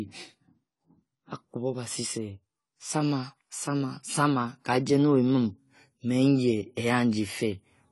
a kubha obhasi sama. sama, sama ka jen o yim m me nye eya nji fe